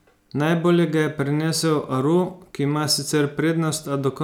Najbolje ga je prenesel Aru, ki ima sicer prednost, a do